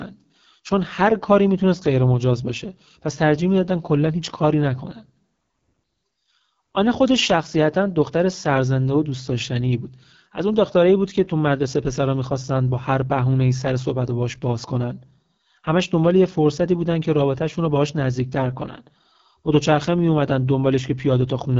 چون هر کاری میتونست غیر مجاز باشه پس ترجیح میدادن کلا هیچ کاری نکنن آنه خودش شخصیتا دختر سرزنده و دوست داشتنی بود از اون دخترایی بود که تو مدرسه پسرا میخواستن با هر بهونه ای سر صحبت و باش باز کنن همش دنبال یه فرصتی بودن که رابطهشون رو باهاش نزدیکتر کنن با دوچرخه می اومدن دنبالش که پیاده تا خونه